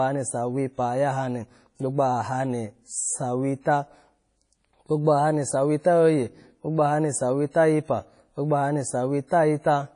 ahane sawepa ayahane, gbogbo ahane sawepa saweta, gbogbo ahane saweta ayoye, gbogbo ahane saweta ayepa, gbogbo ahane saweta ayeta,